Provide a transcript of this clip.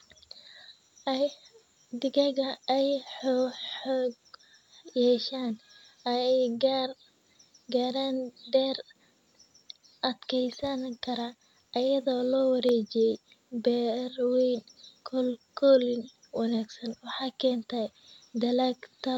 ay xoog yeshaan ay garaan deer adkeysan kara ,ayadoo loo wareegay beer weyn ,korrin wanaagsan waxaa kentaa dalag talo